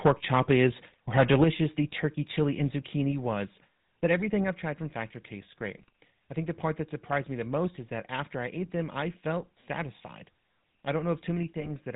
pork chop is, or how delicious the turkey chili and zucchini was, but everything I've tried from Factor tastes great. I think the part that surprised me the most is that after I ate them, I felt satisfied. I don't know of too many things that